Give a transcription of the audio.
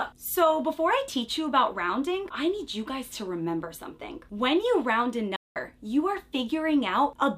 So before I teach you about rounding, I need you guys to remember something. When you round a number, you are figuring out